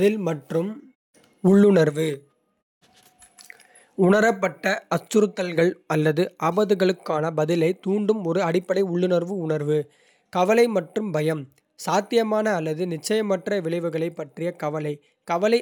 பதில் மற்றும் உள்ளுணர்வு உணரப்பட்ட அச்சுறுத்தல்கள் அல்லது ஆபத்துகளுக்கான பதிலைத் தூண்டும் ஒரு அடிப்படை, உள்ளுணர்வு உணர்வு. கவலை மற்றும் பயம் சாத்தியமான அல்லது நிச்சயமற்ற விளைவுகளைப் பற்றிய கவலை, கவலை